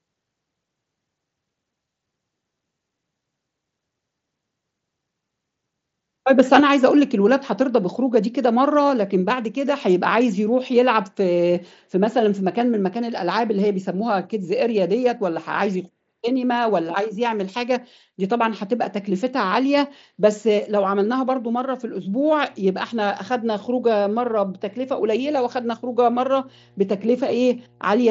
طيب بس انا عايزه اقول لك الولاد هترضى بخروجه دي كده مره لكن بعد كده هيبقى عايز يروح يلعب في في مثلا في مكان من مكان الالعاب اللي هي بيسموها كيدز اريا ديت ولا ح- عايز يخش سينما ولا عايز يعمل حاجه دي طبعا هتبقى تكلفتها عاليه بس لو عملناها برضو مره في الاسبوع يبقى احنا اخدنا خروجه مره بتكلفه قليله واخدنا خروجه مره بتكلفه ايه عاليه